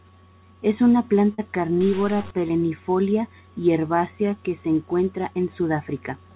Es una planta carnívora perennifolia y herbácea que se encuentra en Sudáfrica.